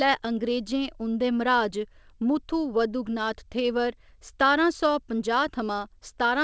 अंग्रेजें उं'दे मराज मुथु वदुगनाथ थेवर सतारां सौ पंजाह्‌ थमां सतारां